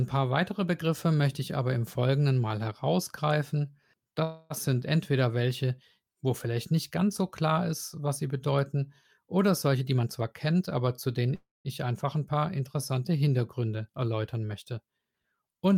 paar weitere Begriffe möchte ich aber im Folgenden mal herausgreifen. Das sind entweder welche, wo vielleicht nicht ganz so klar ist, was sie bedeuten, oder solche, die man zwar kennt, aber zu denen ich einfach ein paar interessante Hintergründe erläutern möchte. Und